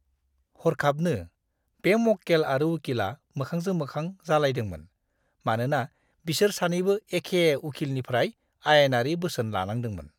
हरखाबनो, बे मक्केल आरो उकिलआ मोखांजों-मोखां जालायदोंमोन, मानोना बिसोर सानैबो एखे उखिलनिफ्राय आयेनारि बोसोन लानांदोंमोन!